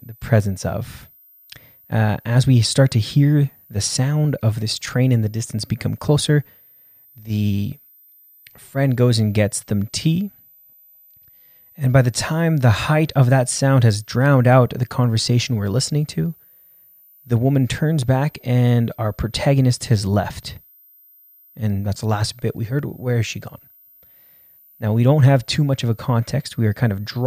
the presence of. Uh, as we start to hear the sound of this train in the distance become closer, the friend goes and gets them tea. And by the time the height of that sound has drowned out the conversation we're listening to, the woman turns back and our protagonist has left. And that's the last bit we heard. Where is she gone? Now, we don't have too much of a context. We are kind of